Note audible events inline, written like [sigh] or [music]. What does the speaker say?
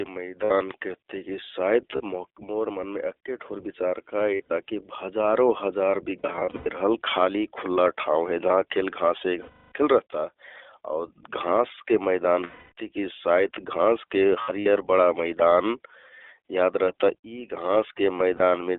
मैदान केहति की साइत मोर मनमे अक्के ठोर बिचार का अइता की हजारों हजार बिगाहामे रहल खाली खुल्ला ठाउँ हे । जहाँ अकेल घाँसे केल रहता [noise] आउ घाँसके मैदान केहति की साइत घाँसके हरियर बडा मैदान याद रहता । यी घाँसके मैदानमे